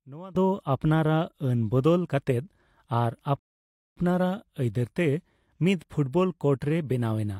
ᱱᱚᱣᱟ ᱫᱚ ᱟᱯᱱᱟᱨᱟᱜ ᱟᱹᱱ ᱵᱚᱫᱚᱞ ᱠᱟᱛᱮᱫ ᱟᱨ ᱟᱯᱱᱟᱨᱟᱜ ᱟᱹᱭᱫᱟᱹᱨ ᱛᱮ ᱢᱤᱫ ᱯᱷᱩᱴᱵᱚᱞ ᱠᱳᱰ ᱨᱮ ᱵᱮᱱᱟᱣ ᱮᱱᱟ